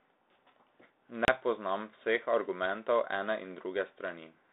Ne poznam vseh argumentov ene in druge strani.